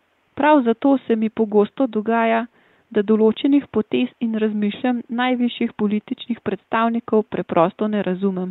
Prav zato se mi pogosto dogaja, da določenih potez in razmišljanj najvišjih političnih predstavnikov preprosto ne razumem.